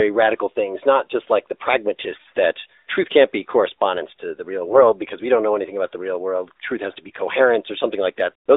radical things, not just like the pragmatists that truth can't be correspondence to the real world because we don't know anything about the real world. Truth has to be coherent or something like that. Those